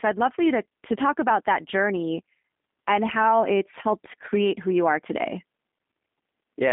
So I'd love for you to, to talk about that journey and how it's helped create who you are today yeah,